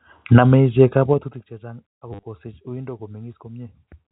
Nome ichek kobwatutik chechang ako kosich uindo komengis komye